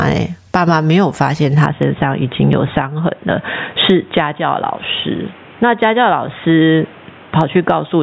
哎。爸妈没有发现他身上已经有伤痕了，是家教老师。那家教老师跑去告诉